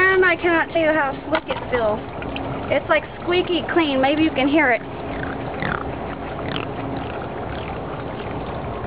I cannot you how slick it feels. It's like squeaky clean. Maybe you can hear it.